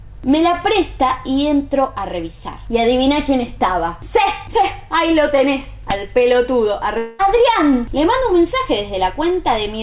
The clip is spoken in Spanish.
Me la presta y entro a revisar. Y adivina quién estaba. ¡Se! ¡Se! Ahí lo tenés, al pelotudo. Adrián, le mando un mensaje desde la cuenta de mi